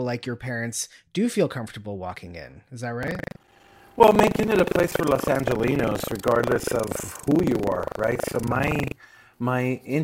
like your parents do feel comfortable walking in. Is that right? Well, making it a place for Los Angelinos, regardless of who you are, right? So mm-hmm. my. Mm-hmm my